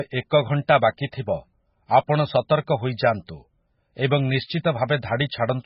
ଏକ ଘଣ୍ଟା ବାକିଥିବ, ଆପଣ ସତର୍କ ହୋଇଯାଆନ୍ତୁ ଏବଂ ନିଶ୍ଚିତ ଭାବେ ଧାଡ଼ି ଛାଡ଼ନ୍ତୁ